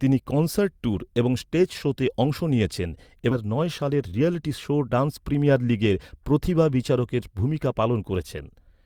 তিনি concert tour এবং stage শোতে অংশ নিয়েছেন এবং নয় সালের রিয়্যালিটি শো ড্যান্স প্রিমিয়ার লিগের প্রতিভা বিচারকের ভূমিকা পালন করেছেন।